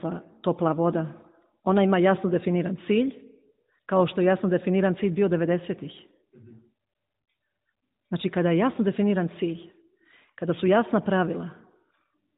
topla voda. Ona ima jasno definiran cilj, kao što je jasno definiran cilj bio 90-ih. Znači, kada je jasno definiran cilj, kada su jasna pravila,